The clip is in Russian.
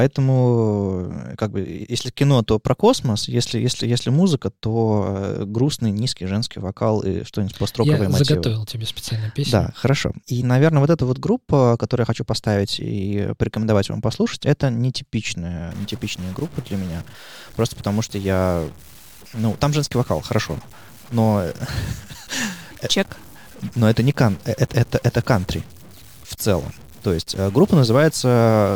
поэтому, как бы, если кино, то про космос, если, если, если музыка, то э, грустный, низкий женский вокал и что-нибудь построковое я мотивы. Я заготовил тебе специально песню. Да, хорошо. И, наверное, вот эта вот группа, которую я хочу поставить и порекомендовать вам послушать, это нетипичная, нетипичная группа для меня. Просто потому что я... Ну, там женский вокал, хорошо. Но... Э, Чек но это не кан, это, э, это, это кантри в целом. То есть э, группа называется